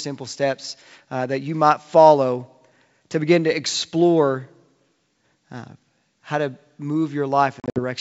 simple steps uh, that you might follow to begin to explore uh, how to move your life in the direction